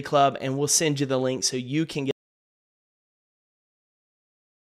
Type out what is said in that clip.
club, and we'll send you the link so you can get